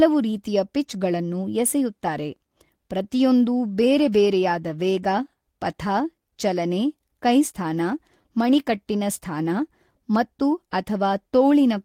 ಹಲವು ರೀತಿಯ ಪಿಚ್‌ಗಳನ್ನು ಎಸೆಯುತ್ತಾರೆ, ಪ್ರತಿಯೊಂದೂ ಬೇರೆ ಬೇರೆಯಾದ ವೇಗ, ಪಥ, ಚಲನೆ, ಕೈ ಸ್ಥಾನ, ಮಣಿಕಟ್ಟಿನ ಸ್ಥಾನ ಮತ್ತು/ಅಥವಾ ತೋಳಿನ